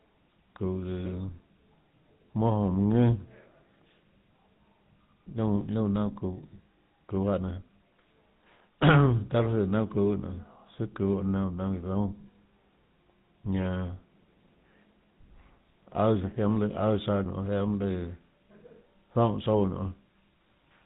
taã l/hå jøè naunã çuhå søã çuhå naunã naunã iã zoúnâ ñanã aùâs ziaã mønâ tøhê aùâs tsaøã zaiã mønâ lùã nonê zoúnhã tsouã nonê